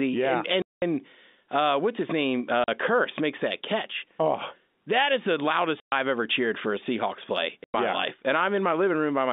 Yeah. And, and when, uh, what's his name? Uh, Kearse makes that catch. Oh. That is the loudest I've ever cheered for a Seahawks play my yeah. life. And I'm in my living room by